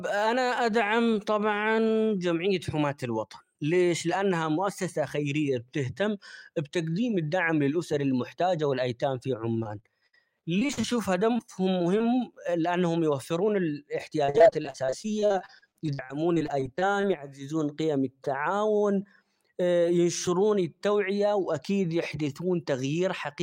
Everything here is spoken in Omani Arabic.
أنا أدعم طبعًا جمعية حماة الوطن، ليش؟ لأنها مؤسسة خيرية بتهتم بتقديم الدعم للأسر المحتاجة والأيتام في عمان ليش أشوفها -هدمف- هدفهم مهم؟ لأنهم يوفرون الاحتياجات الأساسية، يدعمون الأيتام ،يعززون قيم التعاون، ينشرون التوعية ،وأكيد يحدثون تغيير حقيقي